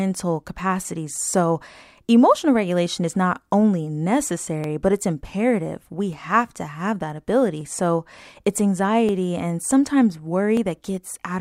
mental capacities. So, Emotional regulation is not only necessary, but it's imperative. We have to have that ability. So it's anxiety and sometimes worry that gets out